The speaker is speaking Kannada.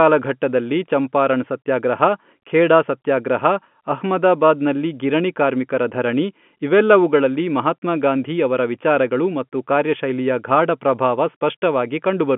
ಕಾಲಘಟ್ಟದಲ್ಲಿ ಚಂಪಾರಣ್ ಸತ್ಯಾಗ್ರಹ, ಖೇಡಾ ಸತ್ಯಾಗ್ರಹ, ಅಹ್ಮದಾಬಾದ್ ನಲ್ಲಿ ಗಿರಣಿ ಕಾರ್ಮಿಕರ ಧರಣಿ ಇವೆಲ್ಲವುಗಳಲ್ಲಿ ಮಹಾತ್ಮಾ ಗಾಂಧೀ ಅವರ ವಿಚಾರಗಳು ಮತ್ತು ಕಾರ್ಯಶೈಲಿಯ ಗಾಢ ಪ್ರಭಾವ ಸ್ಪಷ್ಟವಾಗಿ